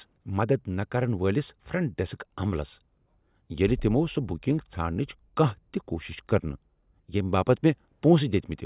مدد نہٕ كرن وٲلِس فرنٹ ڈیسک عملس ییٚلہ تمو سۄ بُکنگ ژھانڈنٕچ کانٛہہ کوٗشِش كٕر نہٕ ییمہِ باپت مےٚ پونٛسہٕ دِتۍمٕتۍ